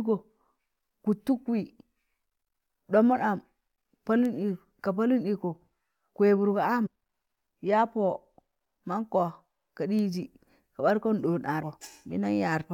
kụt tọ wịi ɗọọmbụn am ka palụn ịkọ kwẹbụt gọ am ya pọ mankọ ka ɗịjị ka ɓarụkọn ɗọọn argọ mịnda yaad